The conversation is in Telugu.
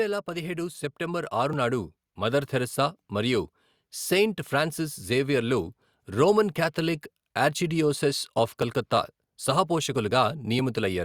పదిహేడు సెప్టెంబర్ ఆరు నాడు మదర్ థెరిస్సా మరియు సెయింట్ ఫ్రాన్సిస్ జేవియర్లను Roman Catholic Archdiocese of Calcutta సహ పోషకులుగా నియమితులయ్యారు.